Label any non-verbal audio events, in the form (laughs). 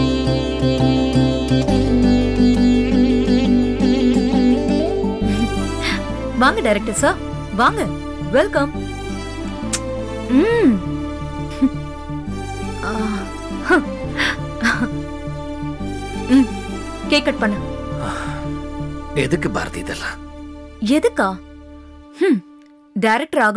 வாங்க director sir வாங்க welcome ம் கேக் (laughs) (laughs) கட் பண்ணு எதுக்கு பாரதி இதெல்லாம் எதுக்கா ஹம் டைரக்டர்